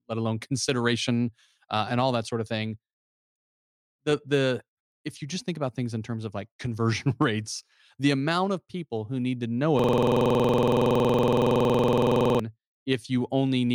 let alone consideration uh, and all that sort of thing. The the if you just think about things in terms of like conversion rates, the amount of people who need to know if you only